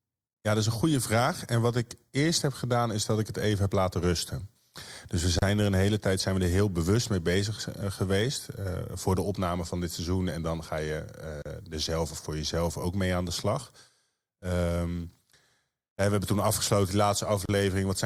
Ja, dat is een goede vraag. En wat ik eerst heb gedaan, is dat ik het even heb laten rusten. Dus we zijn er een hele tijd zijn we er heel bewust mee bezig eh, geweest. Eh, voor de opname van dit seizoen. En dan ga je uh, er zelf voor jezelf ook mee aan de slag. Um, eh, we hebben toen afgesloten, die laatste aflevering. Wat zijn